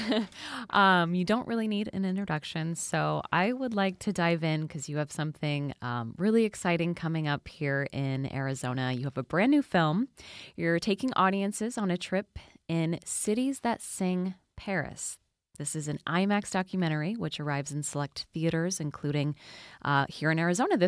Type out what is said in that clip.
um, you don't really need an introduction, so I would like to dive in because you have something um, really exciting coming up here in Arizona. You have a brand new film. You're taking audiences on a trip in cities that sing Paris. This is an IMAX documentary, which arrives in select theaters, including uh, here in Arizona this